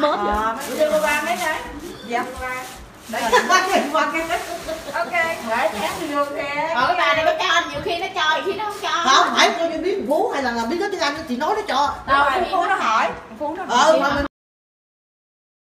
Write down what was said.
bóp vậy. Ờ, đưa qua mấy cái dạ Đấy, bác thịnh Ok, để chán thì được nè Ở ừ, bà này nó cho anh, nhiều khi nó cho, khi nó không cho Không, phải coi như biết Phú hay là làm biết cái anh, chị nói nó cho Đâu, Phú, Phú nó hỏi Phú nó hỏi Ừ, mà mình